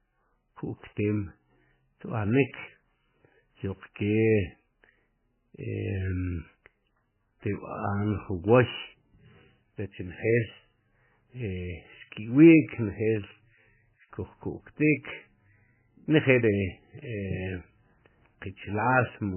ku'kteem xtb'anik xuq ke e te'b'aan ju woy rech njel